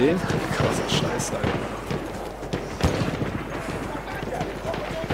Krasser Scheiß, Alter.